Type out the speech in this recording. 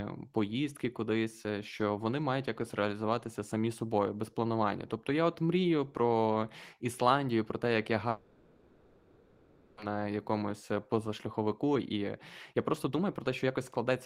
поїздки кудись, е, що вони мають якось реалізуватися самі собою без планування. Тобто я от мрію про Ісландію, про те, як я гарно на якомусь е, позашляховику, і я просто думаю про те, що якось складеться